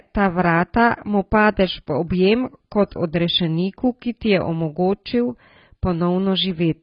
ta vrata, mu padeš v objem kot odrešeniku, ki ti je omogočil ponovno živeti.